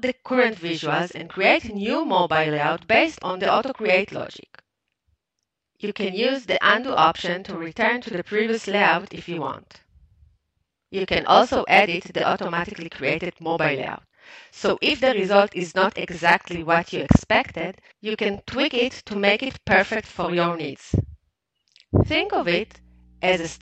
the current visuals and create a new mobile layout based on the Auto Create logic. You can use the Undo option to return to the previous layout if you want. You can also edit the automatically created mobile layout. So if the result is not exactly what you expected, you can tweak it to make it perfect for your needs. Think of it as a